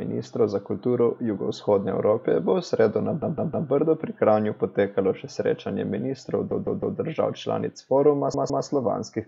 ministrov za kulturo Jugovzhodne Evrope bo v sredo na Brdu pri Kranju potekalo še srečanje ministrov držav članic Foruma slovanskih